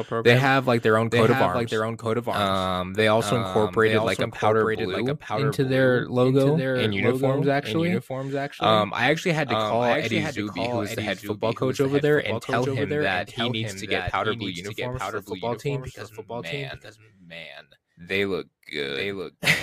program. They have like their own coat of arms. Um, they also incorporated like a powder blue into their logo and uniforms. Actually, um, I actually had to call Eddie Zuby, who is the head football coach over there, and tell him that he needs to get powder blue uniforms for the football team because man, they look